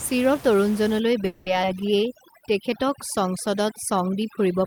চিৰতৰুণজনলৈ বেয়া লাগিয়েই তেখেতক চংচদত চং দি ফুৰিব পৰাকৈ